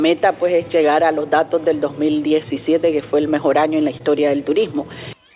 meta pues es llegar a los datos del 2017, que fue el mejor año en la historia del turismo.